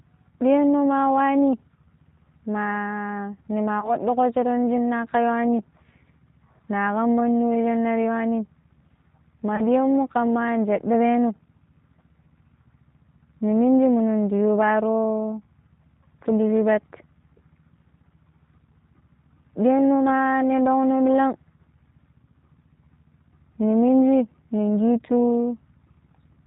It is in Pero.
Diyan no maa waani nima nima kpadiko shuran shinan ako yuani na kam mandi we shin nara yuwanim, ma diyonmu kama anjedireno ni minji minu ndi yiiyo paaro pidi shuupet deyanno ma ni doƙno ɓiran ni mijin nin kitu.